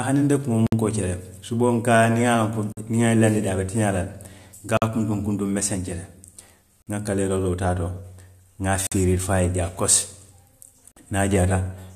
hani nte kuŋo n ka wo ke le, suboo n ka a, niŋ n ŋa ñiŋ laandi de a be tiñaa la le, n ka a kuntuŋ kuntuŋ meseŋ ke le, n ŋa kaleeroo loo taa to, n ŋa a fiiriiri fo a ye jaa kosi niŋ a jaata n